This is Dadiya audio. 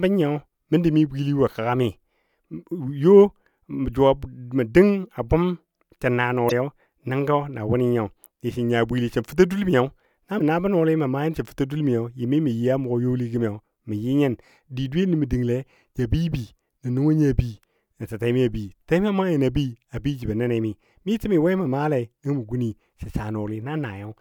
nyiyɔ məndi mi bwili wo a kəga mi, yo jʊ mə dəng a bʊm tənaa nɔɔliyo nəngɔ na wʊnɨ nyo disən nya bwili sən fəto dul miyɔ, namə nabɔ nɔɔli mə maa nyɨn sən fəto dul miyo, yɨmi mə yɨ a mʊgɔ youli mə nyɨn di dweyeni mə dənglei ja bəi bəi, nuwo ni a bəi nə tɛtɛmi bəi jəbɔ nɛnɛmi mi təmi we mə maale nəngɔ mɔ guni sən saa nɔɔli nan naa